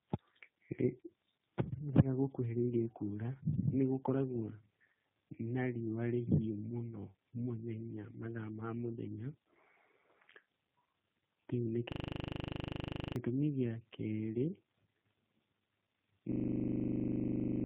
Rĩrĩa gũkuhĩrĩirie kuura nĩgũkoragwo na riũa rĩhiũ mũno mũthenya, mathaa ma mũthenya. Kĩu nĩkĩo Nagĩtũmi gĩa kerĩ,